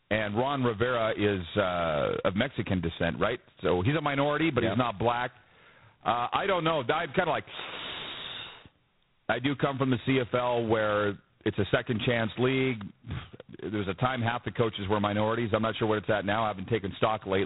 And Ron Rivera is uh, of Mexican descent, right? So he's a minority, but yeah. he's not black. Uh, I don't know. I'm kind of like, I do come from the CFL where it's a second chance league. There was a time half the coaches were minorities. I'm not sure what it's at now. I haven't taken stock